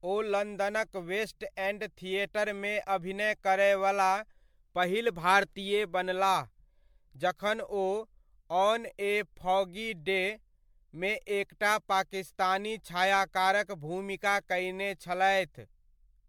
ओ लन्दनक West End थिएटरमे अभिनय करयवला पहिल भारतीय बनलाह, जखन ओ 'ऑन ए फॉगी डे' मे एकटा पाकिस्तानी छायाकारक भूमिका कयने छलथि।